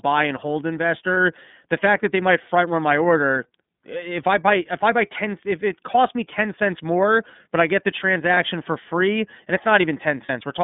buy and hold investor, the fact that they might front run my order if I buy if I buy 10 if it costs me 10 cents more, but I get the transaction for free and it's not even 10 cents. We're